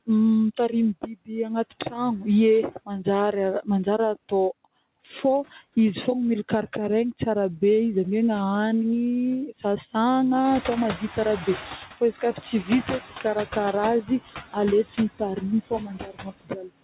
˂noise˃ mitarigny biby agnaty tragno, ie manjary atô fô, izy fôgny mila karakaraigny tsara be izy aveo na hanigny, sasagna, atao madio tsara be, fô izy ka fa tsy vita edy mikarakara azy aleo tsy mitarigny fa manjary mampijaly biby